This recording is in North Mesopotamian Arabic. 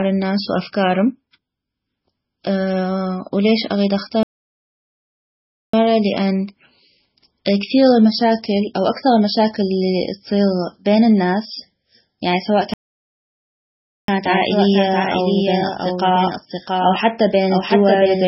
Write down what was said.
الناس وأفكارم وليش اغيد اختارا لأن كثيغ مشاكل أو اكثغ المشاكل ألي تصيغ بين الناس يعني سواء كانت عائلية أو بين أصدقاء أو حتى بين الدول و بين الجماعات كذا كلتا تصيغ بسبب